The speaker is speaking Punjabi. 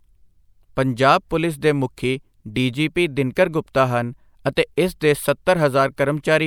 ਪੰਜਾਬ ਪੁਲਿਸ ਦੇ ਮੁਖੀ D. G. P. Dinkar Gupta ਹਨ ਅਤੇ ਇਸ ਦੇ ਸੱਤਰ ਹਜ਼ਾਰ ਕਰਮਚਾਰੀ